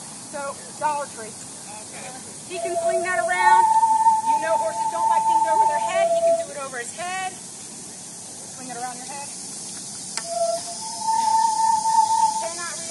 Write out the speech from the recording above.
So, Dollar Tree. He can fling that around. You know horses don't like things over their head. He can do it over his head. Sling it around your head.